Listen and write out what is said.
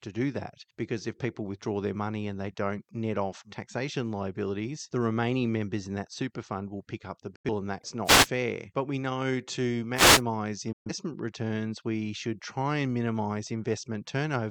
to do that because if people withdraw their money and they don't net off taxation liabilities, the remaining members in that super fund will pick up the bill, and that's not fair. But we know to maximize investment returns, we should try and minimize investment turnover,